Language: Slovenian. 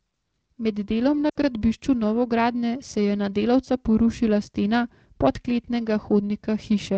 Med delom na gradbišču novogradnje se je na delavca porušila stena podkletenega hodnika hiše.